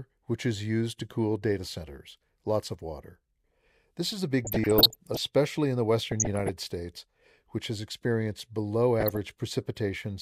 which is used to cool data centers. Lots of water. This is a big deal, especially in the western United States, which has experienced below average precipitation